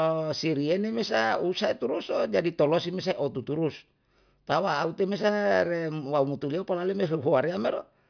Lo'o siriene me sa usa turus jadi tolosi mesa otu turus tawa aute mesa re wae mutuleu palale me heu hoa rea mereo,